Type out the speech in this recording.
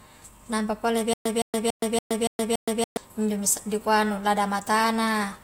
nampa pole injomi dikua anu, lada matana,